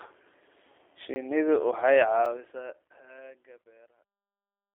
Shinnidu waxay caawisaa xagga beeraha.